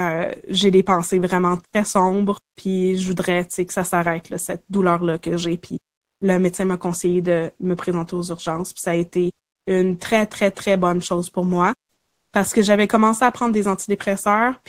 euh, j'ai des pensées vraiment très sombres. Puis je voudrais, tu sais, que ça s'arrête, cette douleur-là que j'ai. Puis le médecin m'a conseillé de me présenter aux urgences. Puis ça a été une très, très, très bonne chose pour moi parce que j'avais commencé à prendre des antidépresseurs,